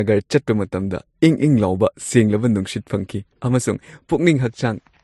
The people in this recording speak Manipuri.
ꯆꯠꯄ ꯃꯇꯝꯗ ꯏꯪ-ꯏꯪ ꯂꯥꯎꯕ ꯁꯦꯡꯂꯕ ꯅꯨꯡꯁꯤꯠ ꯐꯪꯈꯤ ꯑꯃꯁꯨꯡ ꯄꯨꯛꯅꯤꯡ-ꯍꯛꯆꯥꯡ